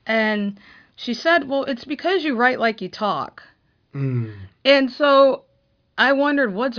And she said, well, it's because you write like you talk. Mm. And so I wondered what's